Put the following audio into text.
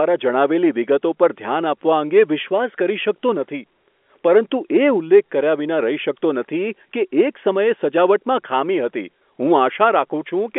દ્વારા જણાવેલી વિગતો પર ધ્યાન આપવા અંગે વિશ્વાસ કરી શકતો નથી, પરંતુ એ ઉલ્લેખ કર્યાં વિના રહી શકતો નથી કે એક સમયે સજાવટમાં ખામી હતી. હું આશા રાખું છું